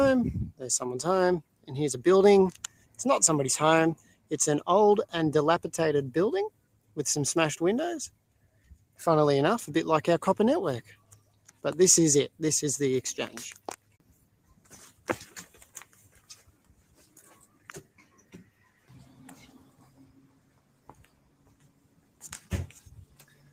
home, there's someone's home, and here's a building. It's not somebody's home. It's an old and dilapidated building with some smashed windows. Funnily enough, a bit like our copper network. But this is it. This is the exchange.